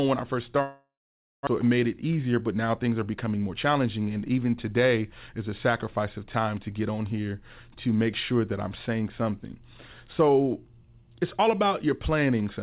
when I first started, so it made it easier. But now things are becoming more challenging, and even today is a sacrifice of time to get on here to make sure that I'm saying something. So it's all about your planning.